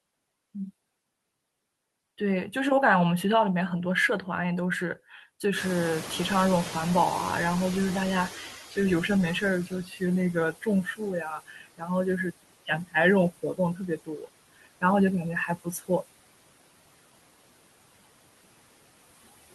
嗯对，就是我感觉我们学校里面很多社团也都是，就是提倡这种环保啊，然后就是大家就是有事儿没事儿就去那个种树呀，然后就是去捡排这种活动特别多，然后就感觉还不错。